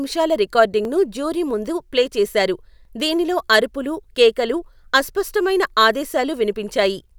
నిమిషాల రికార్డింగ్ను జ్యూరీ ముందు ప్లే చేసారు, దీనిలో అరుపులు, కేకలు, అస్పష్టమైన ఆదేశాలు వినిపించాయి.